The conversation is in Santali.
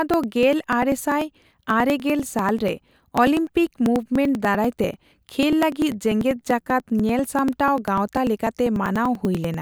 ᱫᱚ ᱜᱮᱞ ᱟᱨᱮ ᱥᱟᱭ ᱟᱨᱮ ᱜᱮᱞ ᱥᱟᱞ ᱨᱮ ᱚᱞᱤᱢᱯᱤᱠ ᱢᱩᱵᱷᱢᱮᱱᱴ ᱫᱟᱨᱟᱭᱛᱮ ᱠᱷᱮᱞ ᱞᱟᱹᱜᱤᱫ ᱡᱮᱜᱮᱫ ᱡᱟᱠᱟᱛ ᱧᱮᱞ ᱥᱟᱢᱴᱟᱣ ᱜᱟᱶᱛᱟ ᱞᱮᱠᱟᱛᱮ ᱢᱟᱱᱟᱣ ᱦᱩᱭᱞᱮᱱᱟ